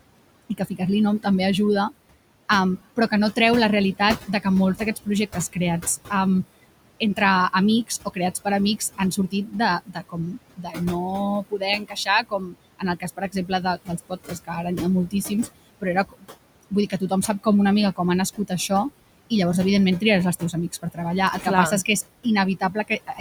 i que ficar-li nom també ajuda um, però que no treu la realitat de que molts d'aquests projectes creats um, entre amics o creats per amics han sortit de, de, com, de no poder encaixar, com en el cas, per exemple, de, dels podcasts, que ara n'hi ha moltíssims, però era vull dir que tothom sap com una amiga com ha nascut això i llavors evidentment triaràs els teus amics per treballar. El que Clar. passa és que és inevitable que